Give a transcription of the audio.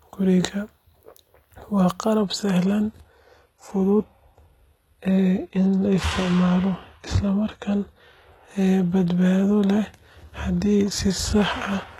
guriga. Waa qalab sahlan, fudud in la isticmaalo, isla markaana badbaado leh haddii si sax ah